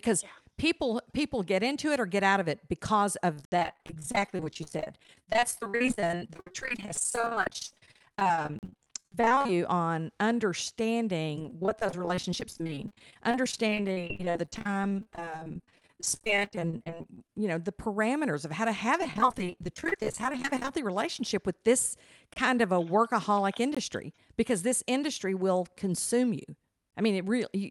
because yeah. people people get into it or get out of it because of that exactly what you said. That's the reason the retreat has so much um, value on understanding what those relationships mean, understanding you know the time. Um, spent and and you know the parameters of how to have a healthy the truth is how to have a healthy relationship with this kind of a workaholic industry because this industry will consume you I mean, it really,